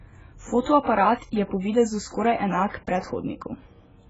Fotoaparat je po videzu skoraj enak predhodniku.